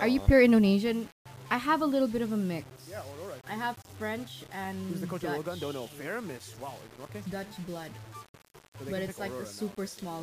Are you pure Indonesian? I have a little bit of a mix. Yeah, Aurora. I have French and Who's the coach of Logan? Don't know. Faramis. Wow. Okay. Dutch blood. So but it's like Aurora the now. super small